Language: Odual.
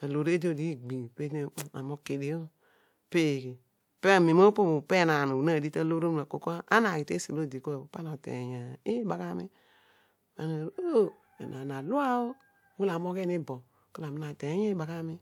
aboor eedi odighi gbim, peedi neghol ami ukidio pe eghe paamem opo obho pe enaan obho nadigh ta loor onuma akol kua ana aghi te esi olo di kua pa ana oteeny ibaghami, ana na aru oh enaan nalua oh, ughol ami ughi bo kol ami na teeny ibaghami